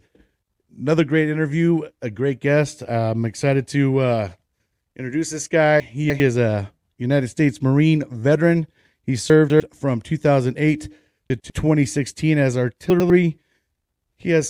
another great interview, a great guest. Uh, I'm excited to uh, introduce this guy. He is a United States Marine veteran. He served from 2008 to 2016 as artillery. He has